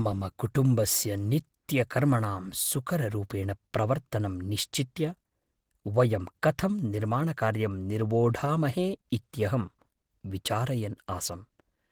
मम कुटुम्बस्य नित्यकर्मणां सुकररूपेण प्रवर्तनं निश्चित्य वयं कथं निर्माणकार्यं निर्वोढामहे इत्यहं विचारयन् आसम्।